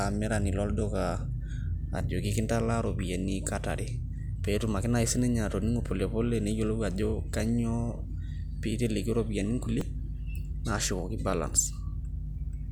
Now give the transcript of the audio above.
olaamirani loduka ajoki kitalaa iroopiyiani kata are pee etum ake siininye atoning'u pole pole, neyielou ajo kainyoo pee telekio iropiyiani inkuliek naashukoki balance.